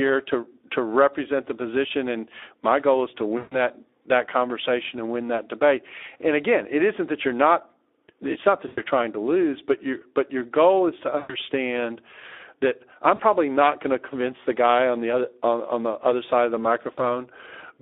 here to to represent the position. And my goal is to win that that conversation and win that debate. And again, it isn't that you're not. It's not that trying to lose, but your but your goal is to understand that I'm probably not going to convince the guy on the other on, on the other side of the microphone,